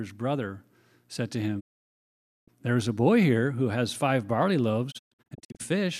brother, said to him, There is a boy here who has five barley loaves and two fish,